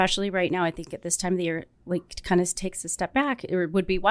especially right now, I think at this time of the year, like kind of takes a step back. It would be